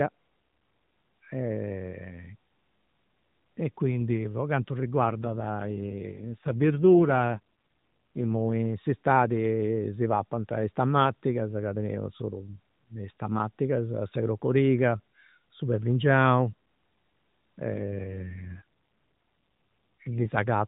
e e quindi po cantu riguadat sa birdura, imui in s'istadi si papant is tamatigas ca teneus ne is tamatigas, sa crocoriga, su perdingianu, si nd'agatant